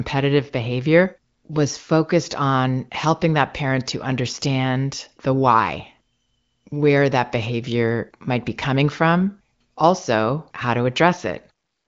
competitive behavior was focused on helping that parent to understand the why, where that behavior might be coming from, also how to address it.